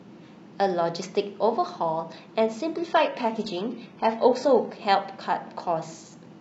A logistics overhaul and simplified packaging have also helped cut costs